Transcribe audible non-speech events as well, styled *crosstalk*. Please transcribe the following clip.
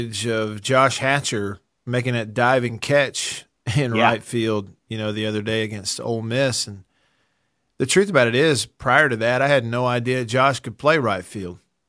of Josh Hatcher making that diving catch *laughs* in yeah. right field, you know, the other day against Ole Miss. And the truth about it is, prior to that, I had no idea Josh could play right field.